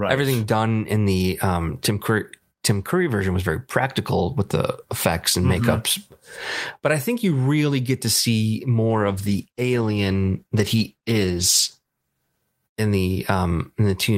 right. everything done in the um, Tim Curry. Tim Curry version was very practical with the effects and mm-hmm. makeups, but I think you really get to see more of the alien that he is in the um, in the two